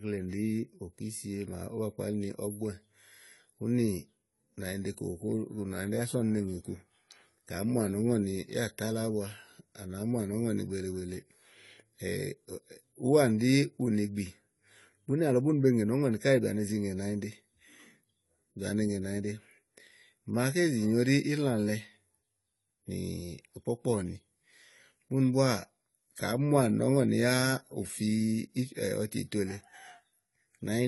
ukleklenì ɖí ókísie màaké ówó ba kpalí ni ɔ̀gbúɛ, úni nànyiɖe kòkòkò ú no nànyiɖe ása úne ŋè iku ka àá muà nɔ̀ɔ́ŋɔ̀nì yá àtálɔ ábua à nàá muà nɔ̀ɔ́ŋɔ̀nì gbèede gbèeleè úwaanì ɖí ùnìgbì únì àlɔ búni be ŋè nɔ̀ɔ́ŋɔ̀ni káèè bìà be zi ŋè nànyiɖe bìà ne ŋè nànyiɖe màaké zì nyo ɖí ílàlɛ nì kpɔkpɔ́ɔ̀ni búni búáà ka àá muà nɔ̀ɔ́ŋɔ̀ni yá ù fi ɔtiìto lèe nànyiɖe